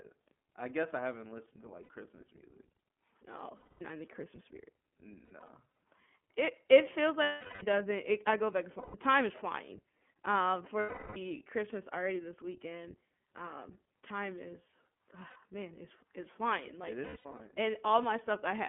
I guess I haven't listened to like Christmas music. No, not in the Christmas spirit. No. It it feels like doesn't. It, I go back and forth. time is flying. Um, for be Christmas already this weekend, um, time is man is is flying. Like it is flying. And all my stuff I have